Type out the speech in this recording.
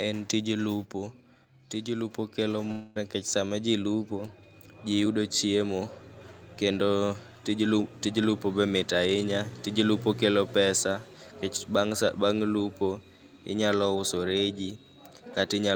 en tij lupo .Tij lupo kelo nikech sama ji lupo ji yudo chiemo. Kendoo tij lup tij lupo be mit ahinya. Tij lupo kelo pesa nikech bang' lupo inyalo uso reji kata inyalo